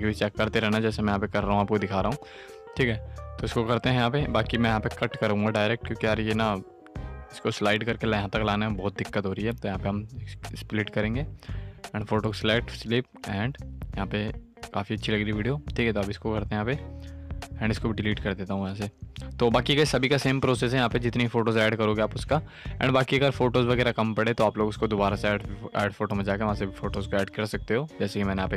के भी चेक करते रहना जैसे मैं यहाँ पे कर रहा हूँ आपको दिखा रहा हूँ ठीक है तो इसको करते हैं यहाँ पे बाकी मैं यहाँ पे कट करूँगा डायरेक्ट क्योंकि यार ये ना इसको स्लाइड करके यहाँ तक लाने में बहुत दिक्कत हो रही है तो यहाँ पे हम स्प्लिट करेंगे and photo select slip and यहाँ पे काफ़ी अच्छी लग रही वीडियो ठीक है तो आप इसको करते हैं यहाँ पे एंड इसको भी डिलीट कर देता हूँ यहाँ से तो बाकी के सभी का सेम प्रोसेस है यहाँ पे जितनी फोटोज़ ऐड करोगे आप उसका एंड बाकी अगर फोटोज़ वगैरह कम पड़े तो आप लोग उसको दोबारा से ऐड ऐड फोटो में जाकर वहाँ से फोटोज़ को ऐड कर सकते हो जैसे कि मैंने यहाँ पे